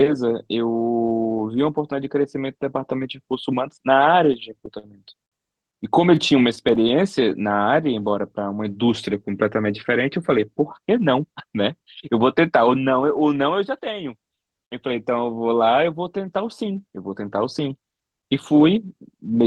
empresa, eu vi uma oportunidade de crescimento do departamento de recursos humanos na área de recrutamento. E como eu tinha uma experiência na área, embora para uma indústria completamente diferente, eu falei, por que não, né? Eu vou tentar, ou não, eu- ou não eu já tenho. Eu falei, então eu vou lá, eu vou tentar o sim, eu vou tentar o sim. E fui, meti